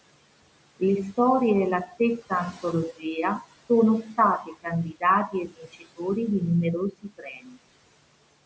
Le storie e la stessa antologia sono stati candidati e vincitori di numerosi premi.